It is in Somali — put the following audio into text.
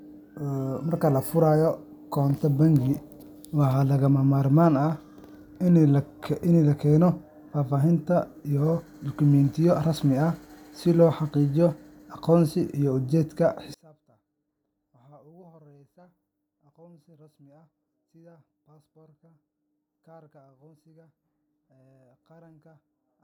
la furayo konto bangi, waxaa lagama maarmaan ah in la keeno faahfaahin iyo dukumiintiyo rasmi ah si loo xaqiijiyo aqoonsiga iyo ujeedka xisaabta. Waxaa ugu horreeya aqoonsi rasmi ah sida baasaboorka, kaarka aqoonsiga qaranka,